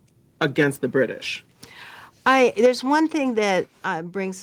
against the British. I there's one thing that uh, brings